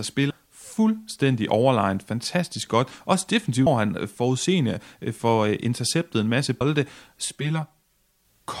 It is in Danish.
spiller fuldstændig overlegnet, fantastisk godt. Også defensivt står han øh, forudseende øh, for øh, interceptet en masse bolde, spiller